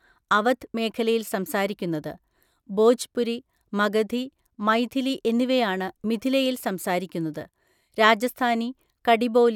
അവധ് മേഖലയിൽ സംസാരിക്കുന്നത്. ബോജ്പുരി, മഗധി, മൈഥിലി എന്നിവയാണ് മിഥിലയിൽ സംസാരിക്കുന്നത്. രാജസ്ഥാനി, കഡിബോലി